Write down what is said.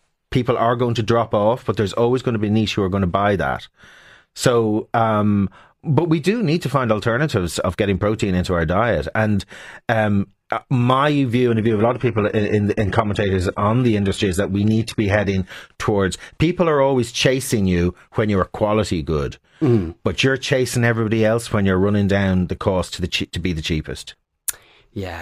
people are going to drop off, but there's always going to be niche who are going to buy that. So, um, but we do need to find alternatives of getting protein into our diet. And um, uh, my view and the view of a lot of people in, in, in, commentators on the industry is that we need to be heading towards people are always chasing you when you're a quality good, mm. but you're chasing everybody else when you're running down the cost to the to be the cheapest. Yeah.